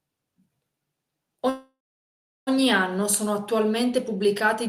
Ogni anno sono attualmente pubblicati